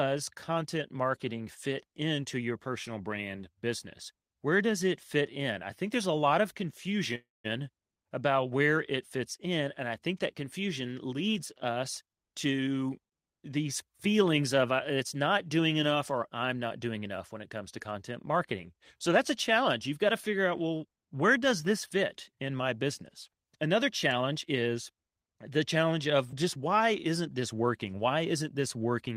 content marketing fit into your personal brand business? where does it fit in? I think there's a lot of confusion about where it fits in. And I think that confusion leads us to these feelings of uh, it's not doing enough or I'm not doing enough when it comes to content marketing. So that's a challenge. You've got to figure out, well, where does this fit in my business? Another challenge is the challenge of just why isn't this working? Why isn't this working